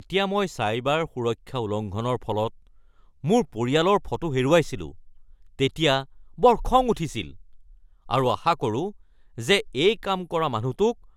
যেতিয়া মই চাইবাৰ সুৰক্ষা উলংঘনৰ ফলত মোৰ পৰিয়ালৰ ফটো হেৰুৱাইছিলো তেতিয়া বৰ খং উঠিছিল আৰু আশা কৰোঁ যে এই কাম কৰা মানুহটোক